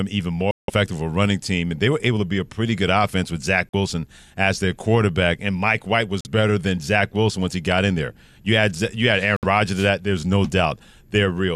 even more effective a running team. And they were able to be a pretty good offense with Zach Wilson as their quarterback, and Mike White was better than Zach Wilson once he got in there. You had you add Aaron Rodgers to that. There's no doubt. They're real.